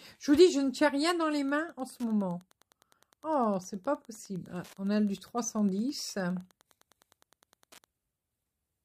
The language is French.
Je vous dis, je ne tiens rien dans les mains en ce moment. Oh, c'est pas possible. Ah, on a du 310.